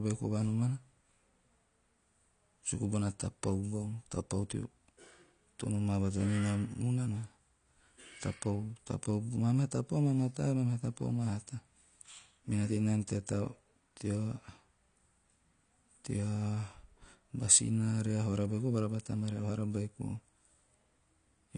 beiko va nomana. Suku bona tapau bau, tapau to noma bata minana bono munana. Tapau maa meha tapau amaa mataa, maa meha tapau amaa hata. Me na tei nana tea ba sina ria vahara beiko bara ba taima ria vahara beiko.